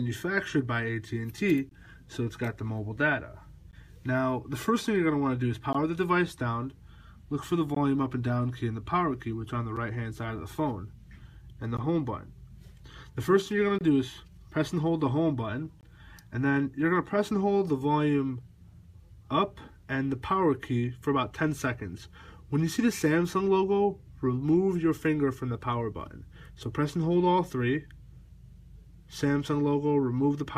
manufactured by AT&T, so it's got the mobile data. Now the first thing you're going to want to do is power the device down, look for the volume up and down key and the power key, which are on the right hand side of the phone, and the home button. The first thing you're going to do is press and hold the home button and then you're going to press and hold the volume up and the power key for about 10 seconds. When you see the Samsung logo, remove your finger from the power button. So press and hold all three. Samsung logo, remove the